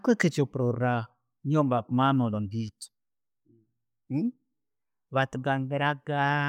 ekyokurworwaho ndi mwana wa'babiito. Eitwe tukakura, batugambira